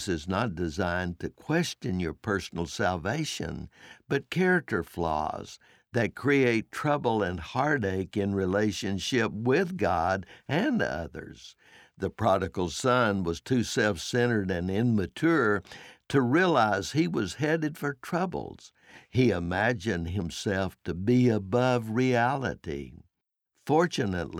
is not designed to question your personal salvation, but character flaws that create trouble and heartache in relationship with God and others. The prodigal son was too self centered and immature, to realize he was headed for troubles. He imagined himself to be above reality. Fortunately,